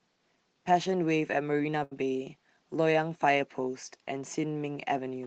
Passion Wave At Marina Bay Loyang Fire Post and Sin Ming Avenue